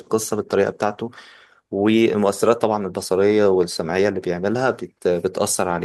القصه بالطريقه بتاعته والمؤثرات طبعا البصرية والسمعية اللي بيعملها بت... بتأثر عليه